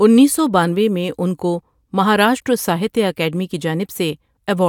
انیس سو بانوے میں ان کو مہاراشٹر ساہتیہ اکیڈمی کی جانب سے ایوارڈ